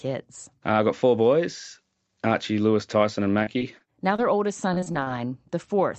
kids. Uh, I've got four boys Archie, Lewis, Tyson, and Mackie. Now their oldest son is nine. The fourth,